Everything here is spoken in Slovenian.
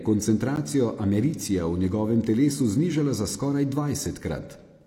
koncentracijo americija v njegovem telesu znižala za skoraj dvajsetkrat.